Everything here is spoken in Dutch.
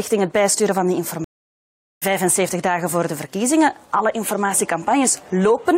richting het bijsturen van die informatie. 75 dagen voor de verkiezingen, alle informatiecampagnes lopen.